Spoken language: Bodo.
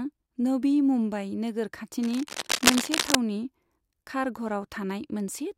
नवी मुम्बाइ नोगोर खाथिनि मोनसे थावनि खारघराव थानाय मोनसे